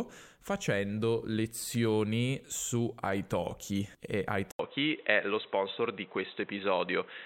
facendo lezioni su Italki e Italki è lo sponsor di questo episodio.